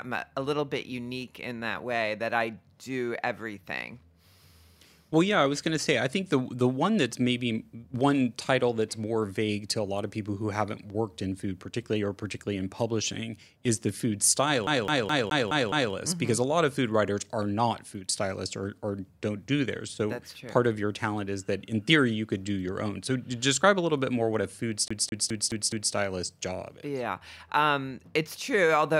I'm a, a little bit unique in that way that I do everything. Well, yeah, I was going to say, I think the the one that's maybe one title that's more vague to a lot of people who haven't worked in food, particularly or particularly in publishing, is the food stylist, mm-hmm. because a lot of food writers are not food stylists or, or don't do theirs. So part of your talent is that in theory you could do your own. So describe a little bit more what a food stylist job is. Yeah, um, it's true. Although